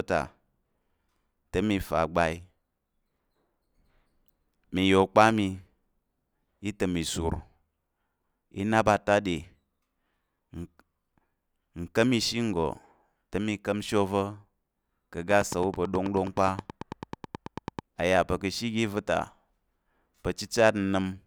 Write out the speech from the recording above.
ta, te mi fa agbwai mi ya okpa mi i təm ìsu i nnáp ataɗi nka̱mshi nggo te mi ka̱mshi ova̱ ka̱ oga asa̱l- wu pa̱ ɗóngɗóng kpa, a yà pa̱ ka̱ ashe oga iva̱ ta pa̱ chichat n nəm